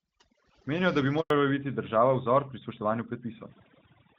Menijo, da bi morala biti država vzor pri spoštovanju predpisov.